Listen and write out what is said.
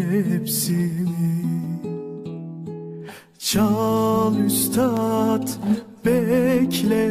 tepsimi Çal üstad bekleme